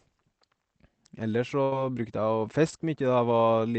Ellers så brukte jeg å fiske mye da jeg var